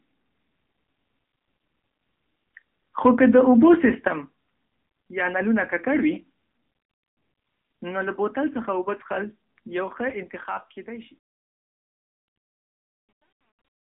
خو که د اوبو سیسټم یا نلونه ککړ وي، نو له بوتل څخه اوبه څښل یو ښه انتخاب کیدی شي، چې دا معمولا